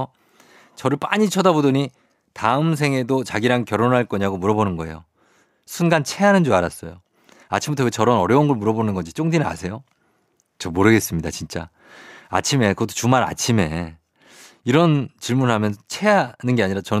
저를 빤히 쳐다보더니 다음 생에도 자기랑 결혼할 거냐고 물어보는 거예요. 순간 체하는 줄 알았어요. 아침부터 왜 저런 어려운 걸 물어보는 건지 쫑디는 아세요? 저 모르겠습니다, 진짜. 아침에, 그것도 주말 아침에 이런 질문을 하면 체하는 게 아니라 저는